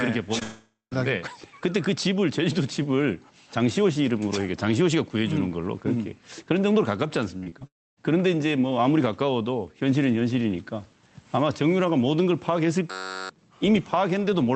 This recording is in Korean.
그렇게 본 적이 기억하는데 그때 그 집을 제주도 집을 장시호 씨 이름으로 이게 장시호 씨가 구해주는 음. 걸로 그렇게 음. 그런 정도로 가깝지 않습니까? 그런데 이제 뭐 아무리 가까워도 현실은 현실이니까 아마 정유라가 모든 걸 파악했을 이미 파악했는데도